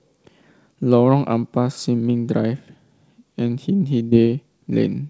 Lorong Ampas Sin Ming Drive and Hindhede Lane